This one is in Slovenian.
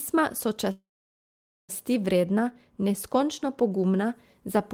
Pisma so časti vredna, neskončno pogumna,